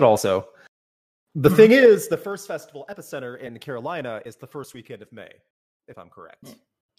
also the mm-hmm. thing is the first festival epicenter in carolina is the first weekend of may if i'm correct mm,